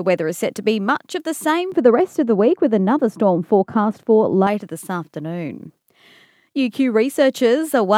weather is set to be much of the same for the rest of the week week with another storm forecast for later this afternoon. UQ researchers are